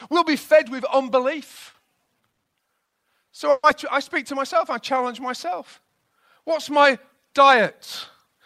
We'll be fed with unbelief. So I, I speak to myself, I challenge myself. What's my diet?